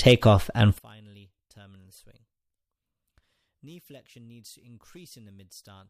takeoff, and finally terminal swing. Knee flexion needs to increase in the mid stance